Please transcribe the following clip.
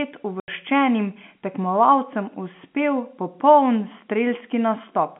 pet uvrščenim tekmovalcem uspel popoln strelski nastop.